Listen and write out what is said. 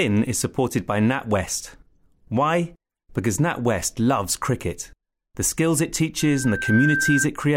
is supported by NatWest. Why? Because NatWest loves cricket, the skills it teaches and the communities it